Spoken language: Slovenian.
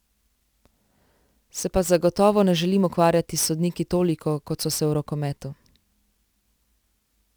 Se pa zagotovo ne želim ukvarjati s sodniki toliko, kot so se v rokometu.